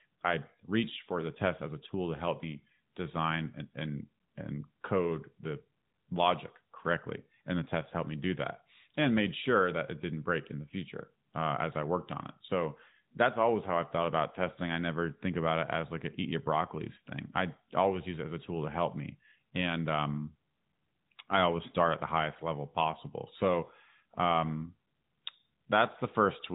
I reached for the test as a tool to help me design and, and, and code the logic correctly. And the test helped me do that and made sure that it didn't break in the future uh, as I worked on it. So that's always how I've thought about testing. I never think about it as like a eat your broccolis thing. I always use it as a tool to help me. And, um, I always start at the highest level possible. So um, that's the first